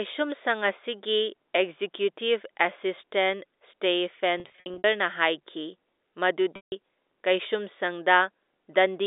ꯀꯩꯁꯨꯝꯁꯪ ꯑꯁꯤꯒꯤ executive assistant Stephen ꯐꯤꯡꯒꯔꯅ ꯍꯥꯢꯈꯤ ꯃꯗꯨꯗꯤ ꯀꯩꯁꯨꯝꯁꯪꯗ ꯗꯟꯗꯤ